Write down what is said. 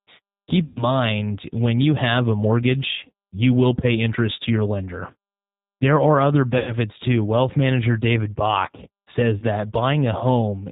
keep mind when you have a mortgage you will pay interest to your lender there are other benefits too wealth manager david bach says that buying a home